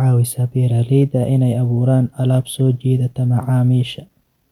caawisaa beeralayda inay abuuraan alaab soo jiidata macaamiisha.